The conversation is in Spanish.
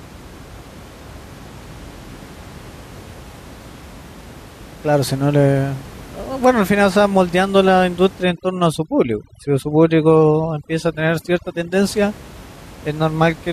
Claro, si no le... Ah, Bueno, al final está moldeando la industria en torno a su público. Si su público empieza a tener cierta tendencia, es normal que